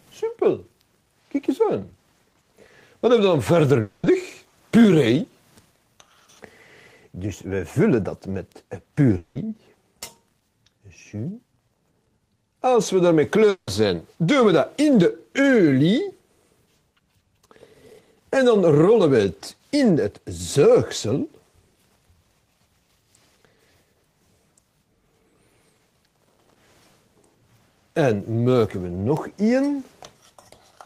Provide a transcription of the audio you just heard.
Simpel. Kijk eens aan. Wat hebben we dan verder nodig? Puree. Dus we vullen dat met puree. Zo. Als we daarmee klaar zijn, doen we dat in de olie. En dan rollen we het in het zeugsel. En meuken we nog één.